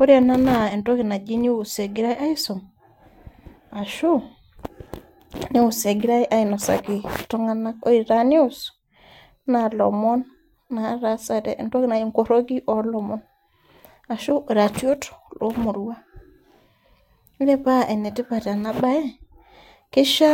ore ena naa entoki naji news egirae aisum ashu news egirae ainosaki iltung'anak ore taa news naa ilomon nataasate entoki naji inkorroki olomon ashu iratiot lomurua ore paa enetipat ena baye kishia